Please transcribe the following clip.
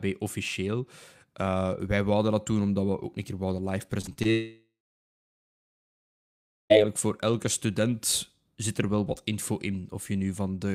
e officieel. Eh, wij wouden dat doen omdat we ook een keer wouden live presenteren eigenlijk voor elke student zit er wel wat info in. Of je nu van de